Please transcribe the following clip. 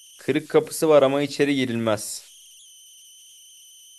Kırık kapısı var ama içeri girilmez.